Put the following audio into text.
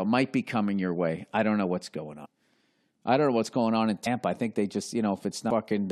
Might be coming your way. I don't know what's going on. I don't know what's going on in Tampa. I think they just, you know, if it's not fucking